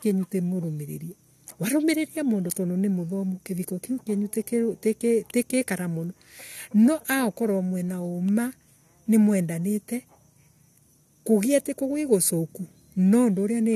Kienu timurumiriria warumiriria mundu tondu nimuthomu kiviko kiu kienu tiki Tikikara muna. No aukonoo mwina uma ni mwendanite kugia tikwaa gwigucuku. noo undu uria